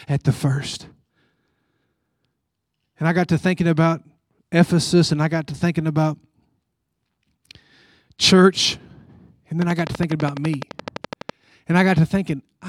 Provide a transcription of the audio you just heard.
at the first. And I got to thinking about Ephesus and I got to thinking about church. And then I got to thinking about me. And I got to thinking, I